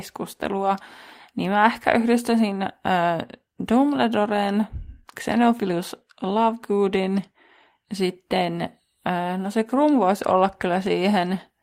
keskustelua, niin mä ehkä yhdistäisin äh, Dumbledoren, Xenophilus Lovegoodin, sitten, äh, no se Krum voisi olla kyllä siihen